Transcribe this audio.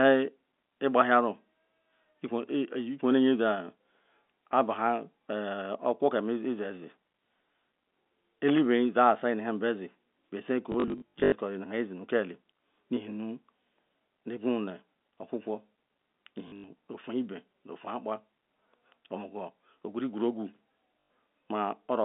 igbahiaru ikunrunye zabaha okwukwo kam iziezi ele-even za ahasa nu ham bezi bezi keolu jiye dikoriri nu ke eli ihena nu igwuna okwukwo ihe nu ofugbe nu otu akpa obuko ogurieqwurueqwu ma